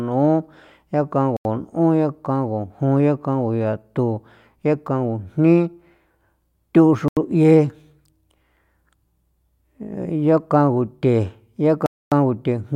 nu, ya kangu n'on, ya kangu jon, ya kangu yatu, ya kangu jni, thu xroye, ya kaguan the, ya kangu the